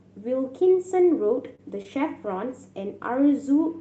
Wilkinson Road The Chevrons and Aroozoo